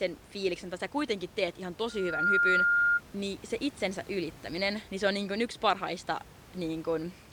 sen fiiliksen, tai sä kuitenkin teet ihan tosi hyvän hypyn, niin se itsensä ylittäminen, niin se on niin kuin yksi parhaista niin kuin